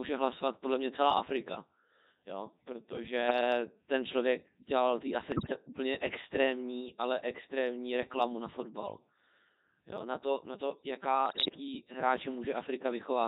může hlasovat podle mě celá Afrika jo, protože ten člověk dělal té Africe úplně extrémní, ale extrémní reklamu na fotbal. Jo, na to, na to jaká, jaký hráče může Afrika vychovávat.